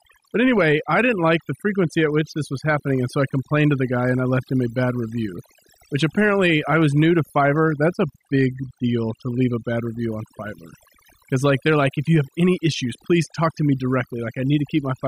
But anyway, I didn't like the frequency at which this was happening, and so I complained to the guy and I left him a bad review. Which apparently I was new to Fiverr. That's a big deal to leave a bad review on Fiverr. Cause like they're like, if you have any issues, please talk to me directly. Like I need to keep my five